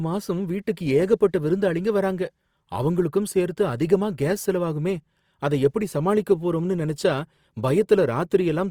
மாசம் வீட்டுக்கு ஏகப்பட்ட விருந்தாளிங்க வராங்க. அவங்களுக்கும் சேர்த்து அதிகமா கேஸ் செலவாகுமே, அத எப்படி சமாளிக்க போறோம்னு நெனச்சா பயத்துல ராத்திரி எல்லாம்